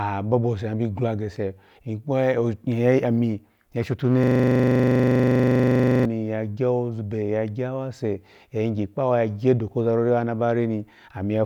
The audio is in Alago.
Aha ba giwula gese, iya amiya shotumehe mani nyya gyawase, yi gye kpawa ya gyedo awozarore ha naba re ni ami